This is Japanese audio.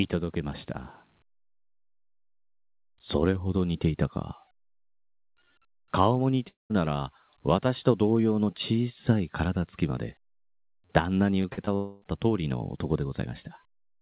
届けましたそれほど似ていたか顔も似てなら私と同様の小さい体つきまで、旦那に受けたまた通りの男でございました。